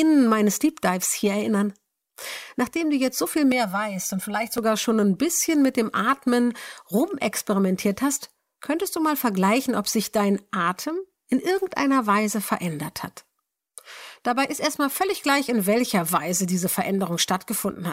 meines Deep Dives hier erinnern. Nachdem du jetzt so viel mehr weißt und vielleicht sogar schon ein bisschen mit dem Atmen rumexperimentiert hast, könntest du mal vergleichen, ob sich dein Atem in irgendeiner Weise verändert hat. Dabei ist erstmal völlig gleich, in welcher Weise diese Veränderung stattgefunden